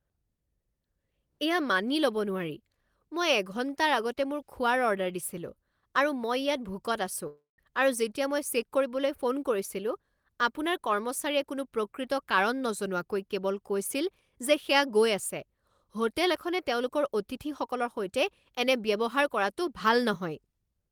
এয়া মানি ল'ব নোৱাৰি। মই এঘণ্টাৰ আগতে মোৰ খোৱাৰ অৰ্ডাৰ দিছিলো, আৰু মই ইয়াত ভোকত আছো। আৰু যেতিয়া মই চেক কৰিবলৈ ফোন কৰিছিলো, আপোনাৰ কৰ্মচাৰীয়ে কোনো প্ৰকৃত কাৰণ নজনোৱাকৈ কেৱল কৈছিল যে সেয়া গৈ আছে। হোটেল এখনে তেওঁলোকৰ অতিথিসকলৰ সৈতে এনে ব্যৱহাৰ কৰাটো ভাল নহয়।